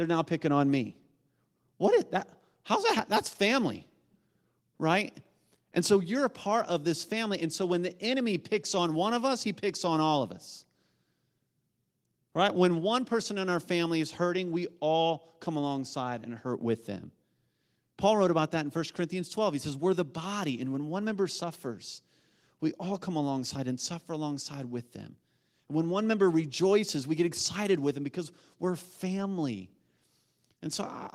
They're now picking on me. What is that? How's that? That's family right? And so you're a part of this family. And so when the enemy picks on one of us, he picks on all of us. Right? When one person in our family is hurting, we all come alongside and hurt with them. Paul wrote about that in 1 Corinthians 12. He says, We're the body, and when one member suffers, we all come alongside and suffer alongside with them. And when one member rejoices, we get excited with them because we're family. And so